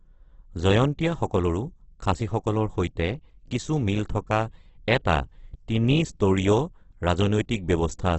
জয়ন্তীয়াসকলৰো খাচীসকলৰ সৈতে কিছু মিল থকা এটা তিনি-স্তৰীয় ৰাজনৈতিক ব্যৱস্থা